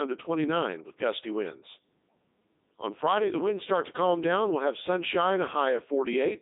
to 29 with gusty winds. On Friday, the winds start to calm down. We'll have sunshine, a high of 48.